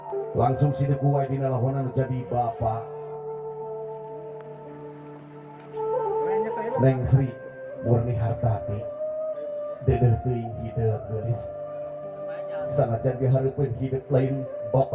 langsung sini kuai dina lahonan menjadi bapak Neng Sri murni hartati dedeh teuing hidup gelis sanajan diharapkeun hidup lain bapak